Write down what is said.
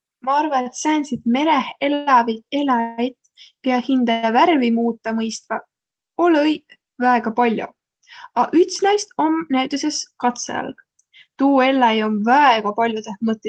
Ma arva, et sääntsit mereh elävit eläjit, kiä hindä värvi muutaq mõistvaq, olõ-õiq väega pall'o. A üts naist om näütüses katsajalg. Tuu elläi om väega pll'odõh